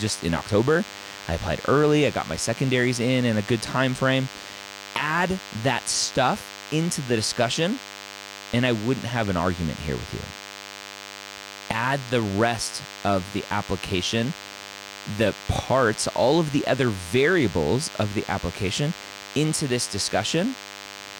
just in October. I applied early. I got my secondaries in in a good time frame. Add that stuff into the discussion, and I wouldn't have an argument here with you. Add the rest of the application the parts, all of the other variables of the application into this discussion,